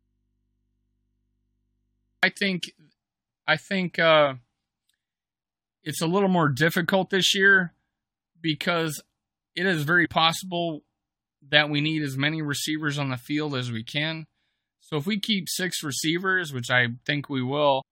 I think, I think uh, it's a little more difficult this year because it is very possible that we need as many receivers on the field as we can. So if we keep six receivers, which I think we will,